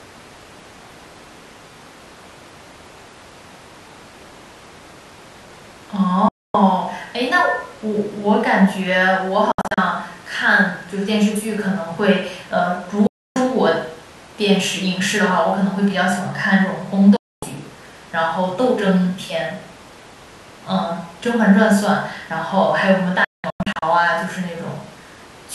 哦，哎，那我我感觉我好像看就是电视剧，可能会呃，如果中国电视影视的话，我可能会比较喜欢看这种宫斗剧，然后斗争片，嗯、甄嬛传》算，然后还有什么《大明王朝》啊，就是那种